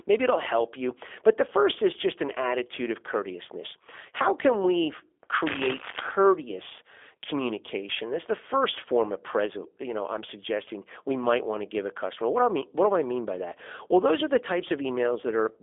maybe it'll help you. But the first is just an attitude of courteousness. How can we create courteous communication. That's the first form of present, you know, I'm suggesting we might want to give a customer. What do I mean what do I mean by that? Well, those are the types of emails that are